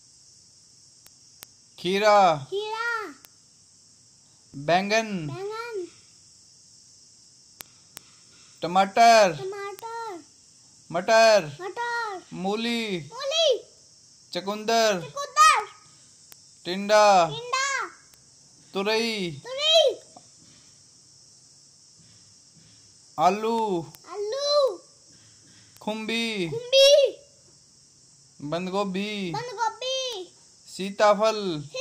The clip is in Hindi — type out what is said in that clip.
खीरा खीरा बैंगन बैंगन टमाटर टमाटर मटर मटर मूली मूली चकुंदर चकुंदर टिंडा टिंडा तुरई तुरई आलू आलू खुम्बी खुम्बी बंद गोभी बंद सीताफल